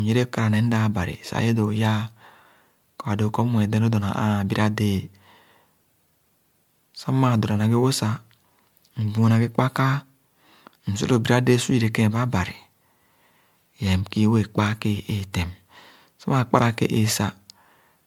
myere kara ne mdaa bari sah yé dõõ yaa kɔr ã dõõ kɔr mmue dẽẽn loo dɔɔna ããn bira- déé. Sor maa dorana ghe wõ sa, mbüün na ghe kpa kaa. Msu lo bira-déé su yere keen ba bari lee mkii wẽẽ kpaa ẽẽkéé-tẽm Sor maa kpara kẽ-ẽẽ sah